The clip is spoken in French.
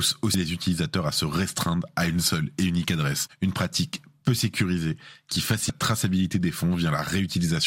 poussent aussi les utilisateurs à se restreindre à une seule et unique adresse, une pratique peu sécurisée qui facilite traçabilité des fonds via la réutilisation